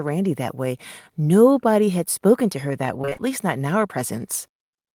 Randy that way. Nobody had spoken to her that way, at least not in our presence.